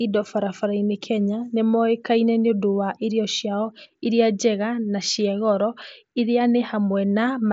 indo barabara-inĩ Kenya nĩ moĩkaine nĩ ũndũ wa irio ciao iria njega na cia goro, iria nĩ hamwe na